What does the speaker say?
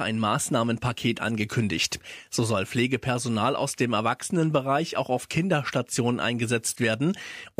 ein Maßnahmenpaket angekündigt. So soll Pflegepersonal aus dem Erwachsenenbereich auch auf Kinderstationen eingesetzt werden